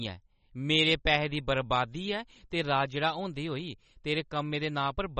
ऐ । मेरे पैहे दी बर्बादी ऐ ते राजड़ा होंदे होई तेरे कम्मै दे नांऽ पर